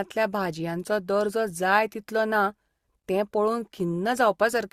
भाजयांचो दर्जो जाय तितलो ना तें पळोवन खिन्न जावपासारकें.